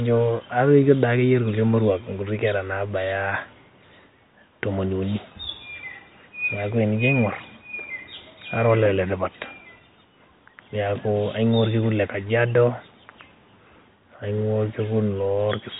kajo atoikio doi akeyie ilkulie moruak nkuti kera nabaya tomoni uni. Niaku tenijo aingorr kara doi akeyie olee le tipat. Niaku aing`uaa olkekun le Kajiado, aing`ua olkekun loo